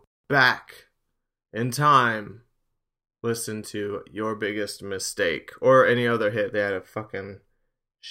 back in time. Listen to Your Biggest Mistake or any other hit. They had a fucking